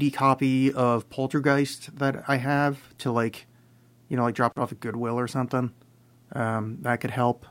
copy of Poltergeist that I have to like, you know, like drop it off at Goodwill or something. Um, that could help.